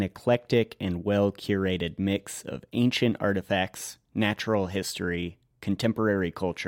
eclectic and well curated mix of ancient artifacts, natural history, contemporary culture,